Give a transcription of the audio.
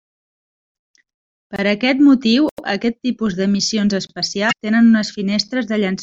Per aquest motiu aquest tipus de missions espacials tenen unes finestres de